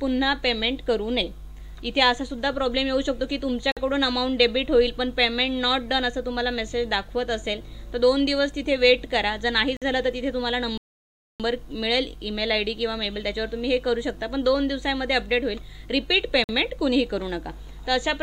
पुन्हा पेमेंट करू नये इथे असा सुद्धा प्रॉब्लेम येऊ शकतो की तुमच्याकडून अमाऊंट डेबिट होईल पण पेमेंट नॉट डन असं तुम्हाला मेसेज दाखवत असेल तर दोन दिवस तिथे वेट करा जर नाही झालं तर तिथे तुम्हाला नंबर मिळेल ईमेल आय डी किंवा मेबल त्याच्यावर तुम्ही हे करू शकता पण दोन दिवसामध्ये अपडेट होईल रिपीट पेमेंट कुणीही करू नका तर अशा